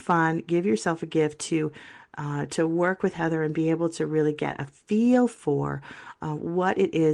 fun. Give yourself a gift to uh, to work with Heather and be able to really get a feel for uh, what it is